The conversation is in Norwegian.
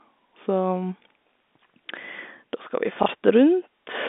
Så da skal vi farte rundt.